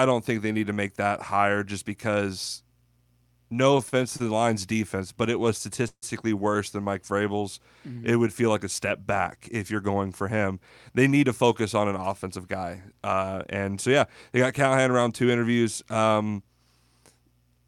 I don't think they need to make that higher just because no offense to the Lions defense, but it was statistically worse than Mike Vrabel's. Mm-hmm. It would feel like a step back if you're going for him. They need to focus on an offensive guy. Uh, and so, yeah, they got Callahan around two interviews. Um,